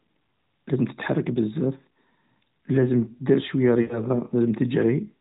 لازم تتحرك بزاف، لازم تدير شويا رياضة لازم تجري،